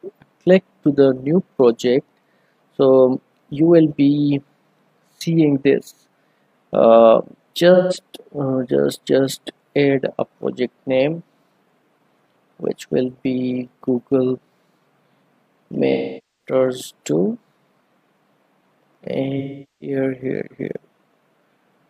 click to the new project so you will be seeing this uh, just uh, just just add a project name which will be google map Mapretters 2 and here here here